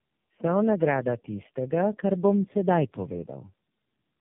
So nagrada tistega, kar bom sedaj povedal.